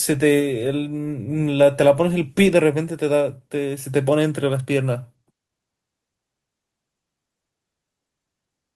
se te, el- la, te la pones el pie y de repente te da, te- se te pone entre las piernas.